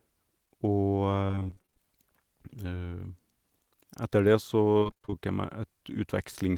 Og etter det så tok jeg meg et utvekslingsår.